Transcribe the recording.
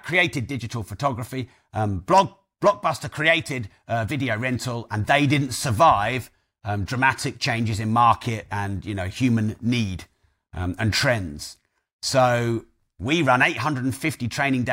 created digital photography, um, Blog, Blockbuster created uh, video rental, and they didn't survive um, dramatic changes in market and you know human need um, and trends. So we run 850 training